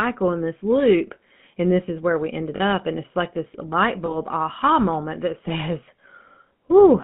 cycle and this loop, and this is where we ended up. And it's like this light bulb aha moment that says, Ooh,